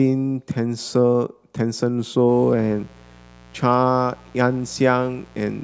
Tessensohn and Chia Ann Siang and